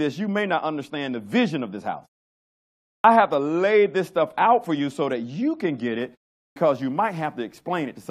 this, you may not understand the vision of this house. So I have to lay this stuff out for you so that you can get it because you might have to explain it to